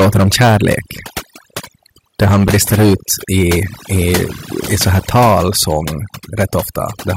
låten om kärlek. Där han brister ut i, i, i så här talsång rätt ofta. Där